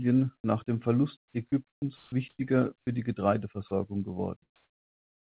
nach dem Verlust Ägyptens wichtiger für die Getreideversorgung geworden.